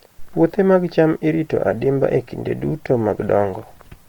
Puothe mag cham irito adimba e kinde duto mag dongo.